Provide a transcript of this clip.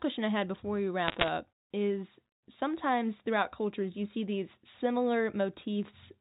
question I had before we wrap up is sometimes throughout cultures you see these similar motifs